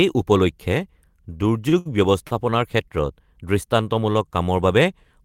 এই উপলক্ষে দুৰ্যোগ ব্যৱস্থাপনাৰ ক্ষেত্ৰত দৃষ্টান্তমূলক কামৰ বাবে